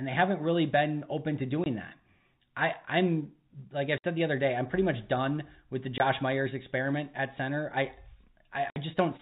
and they haven't really been open to doing that. I, I'm like I've said the other day, I'm pretty much done with the Josh Myers experiment at center. I, I, I, just don't